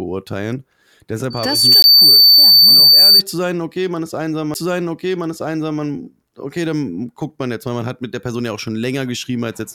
beurteilen. Deshalb habe das stimmt. echt cool. Ja, mega. Und auch ehrlich zu sein, okay, man ist einsam, man, okay, dann guckt man jetzt mal. Man hat mit der Person ja auch schon länger geschrieben als jetzt